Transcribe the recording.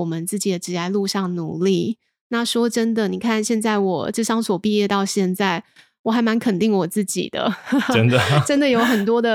们自己的职业路上努力。那说真的，你看现在我智商所毕业到现在。我还蛮肯定我自己的，真的真的有很多的